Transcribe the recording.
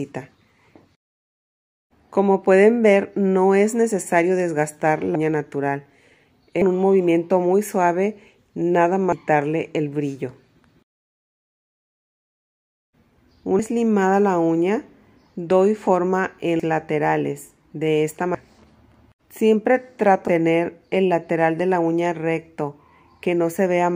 Como pueden ver, no es necesario desgastar la uña natural. un movimiento muy suave, nada más quitarle el brillo. Una vez limada la uña, doy forma en laterales, de esta manera. Siempre trato mantener el lateral de la uña recto, que no se vea